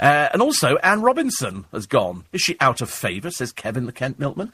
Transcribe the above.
Uh, and also, Anne Robinson has gone. Is she out of favour, says Kevin the Kent Milkman?